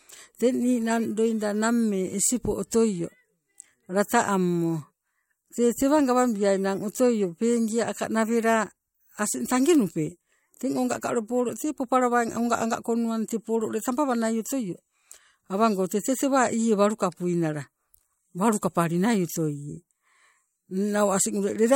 Teng ninang nammee loida isipo otopalio lata ammo tee tewa gawabiainang otoio pengia aka nawela asing tanginupe, teng ongaka ule polo tee popalawai oga anga konuwainang tee polo tambawa nai otoio awango tete tee tewa iiee walukapuinala, walukapali nai otoie nau asing ule lela